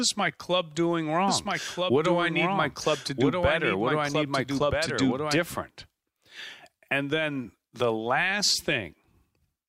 is my club doing wrong? What do I need my club to do better? What do I need my club to do different? And then the last thing